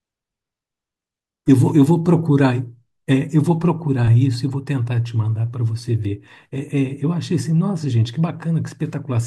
Eu vou, eu vou procurar, é, eu vou procurar isso e vou tentar te mandar para você ver. É, é, eu achei assim, nossa, gente, que bacana, que espetacular.